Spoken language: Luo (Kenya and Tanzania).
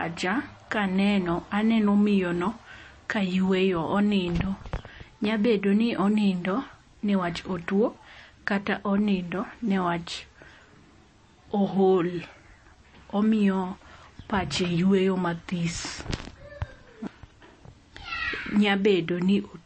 pacha kaneno, aneno miyono kayueyo, onindo. Nyabedo ni onindo niwach otuo, kata onindo niwach ool, omiyo pache yueyo mathis. Nyabedo ni